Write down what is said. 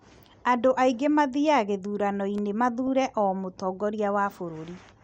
andũ aingĩ mathiaga gĩthurano-inĩ mathuure o mũtongoria wa bũrũri